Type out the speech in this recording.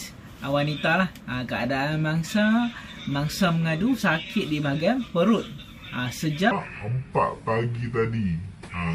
uh, wanita lah uh, keadaan mangsa mangsa mengadu sakit di bahagian perut ha, sejak 4 pagi tadi. Ha,